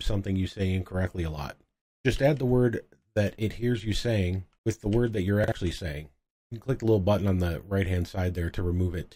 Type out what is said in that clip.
something you say incorrectly a lot. Just add the word that it hears you saying with the word that you're actually saying. You can click the little button on the right hand side there to remove it